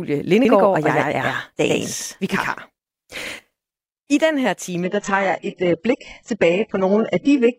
Julie Lindegård, og jeg er dagens vikar. I den her time, der tager jeg et øh, blik tilbage på nogle af de vigtige